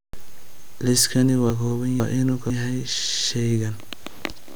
Liiskani waa inuu ka kooban yahay shaygan